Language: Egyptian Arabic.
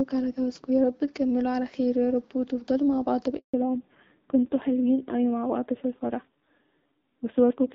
علي جوازكو-يارب تكملو علي خير يارب وتفضلو مع بعض بقيت العمر-كنتو حلوين اوي مع بعض ف الفرح-صوركو